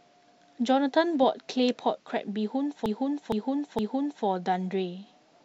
Johnathon bought Claypot Crab Bee Hoon Soup for Deandre